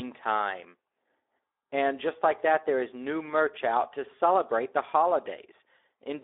time. And just like that, there is new merch out to celebrate the holidays. In